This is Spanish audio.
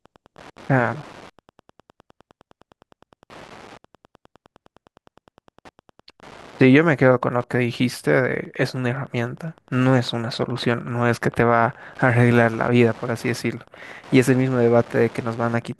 Ah, Sí, yo me quedo con lo que dijiste de es una herramienta, no es una solución, no es que te va a arreglar la vida, por así decirlo. Y es el mismo debate de que nos van a quitar